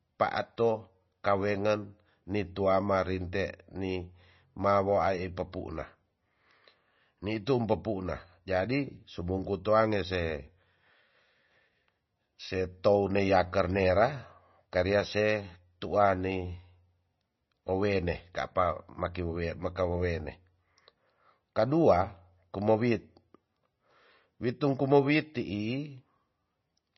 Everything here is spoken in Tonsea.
paato kawenen ni tuama rinte ni mawo awi popuna jadi su bungku toane se setow ne yaker nera karia se tuane owene kapa maka wowene kadua kunowit witung kumowit tii